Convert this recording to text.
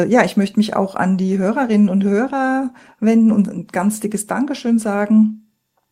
ja, ich möchte mich auch an die Hörerinnen und Hörer wenden und ein ganz dickes Dankeschön sagen.